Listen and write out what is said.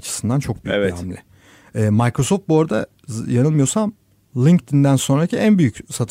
açısından çok büyük evet. bir hamle. E, Microsoft bu arada yanılmıyorsam LinkedIn'den sonraki en büyük satın